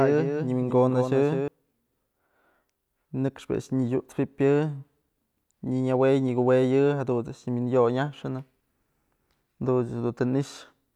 nëxpÿ a'ax nyadut's fipyë nyënëwey nyakuweyë jadunt's a'ax nyawinyonyaxnë jadun dun ëch dun të i'ixë.